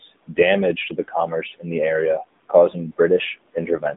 damaged the commerce in the area, causing British intervention.